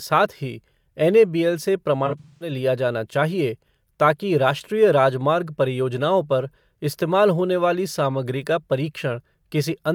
साथ ही एनएबीएल से प्रमाण पत्र लिया जाना चाहिए, ताकि राष्ट्रीय राजमार्ग परियोजनाओं पर इस्तेमाल होने वाली सामग्री का परीक्षण किसी